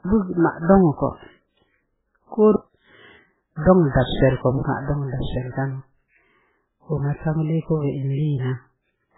beu maa dongnhu ko, ko rii dongnhu dabsel ko bu maa dongnhu dabsel kanu, oo maa chamba leko beud ahn liinaa,